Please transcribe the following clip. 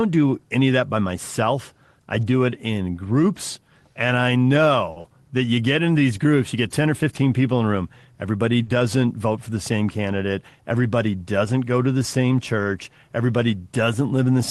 do any of that by myself. I do it in groups. And I know that you get into these groups, you get 10 or 15 people in a room. Everybody doesn't vote for the same candidate. Everybody doesn't go to the same church. Everybody doesn't live in the